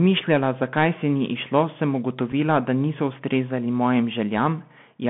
razmišljala, zakaj se ni izšlo, sem ugotovila, da niso ustrezali mojim željam,